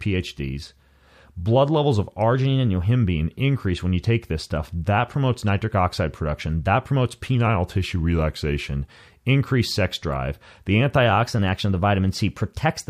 PhDs. Blood levels of arginine and yohimbine increase when you take this stuff. That promotes nitric oxide production. That promotes penile tissue relaxation, increased sex drive. The antioxidant action of the vitamin C protects the